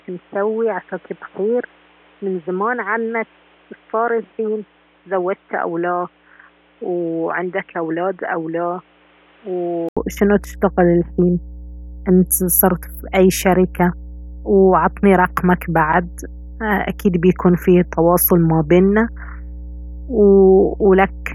شمسوي عساك بخير من زمان عنك شصار الحين تزوجت او لا وعندك اولاد او لا وشنو تشتغل الحين انت صرت في اي شركة وعطني رقمك بعد اه اكيد بيكون فيه تواصل ما بيننا ولك